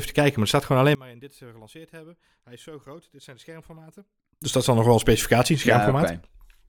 te kijken. Maar het staat gewoon alleen maar in dit ze gelanceerd hebben. Hij is zo groot. Dit zijn de schermformaten. Dus dat zal nog wel specificatie, schermformaat.